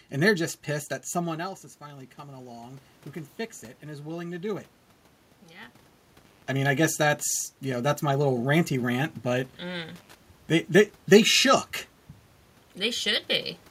and they're just pissed that someone else is finally coming along who can fix it and is willing to do it. Yeah. I mean, I guess that's you know that's my little ranty rant, but mm. they they they shook. They should be.